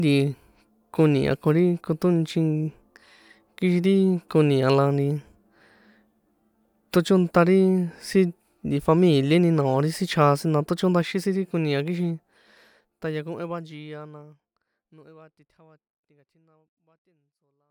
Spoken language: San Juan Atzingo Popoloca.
ti koni̱a̱ ko ri kotónchi, kixin ri koni̱a̱ la ti tochónta ri sin ti familieni na o̱ ti sin chjasin na tochóndaxin sin ri koni̱a̱ kixin tꞌayakohen va nchia na, nohe va tꞌitja va tꞌenkachjina va tèntso̱ la,